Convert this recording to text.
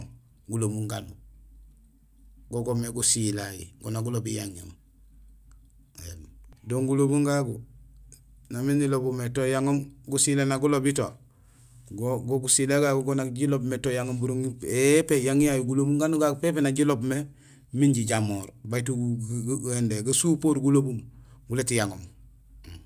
gulobum ganuur, go goomé gusilay; go na golobi yaŋoom. Do gulobum gagu nang miin ilibul mé tahé ton yaŋoom gusilay na gulobito go; go gusilay gagu go nak jiloob mé to yaŋoom buroŋiil pépé yang yayu gulobum ganu gagu na jiloob mé min jijamoor, bajut to gasupoor gulobum; guléét yaŋoom.